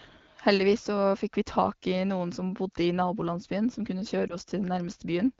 Heldigvis så fikk vi tak i noen som bodde i nabolandsbyen som kunne kjøre oss til den nærmeste byen.